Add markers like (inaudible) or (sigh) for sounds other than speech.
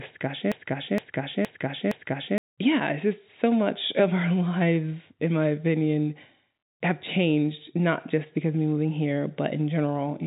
discussion. yeah, it's just so much (laughs) of our lives, in my opinion, have changed, not just because me moving here, but in general, you